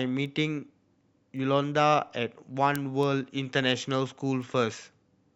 am meeting Yolonda at One World International School first